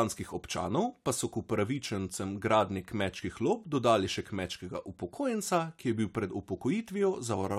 piranskih občanov pa so k upravičencem gradnje kmečkih lop dodali še kmečkega upokojenca, ki je bil pred upokojitvijo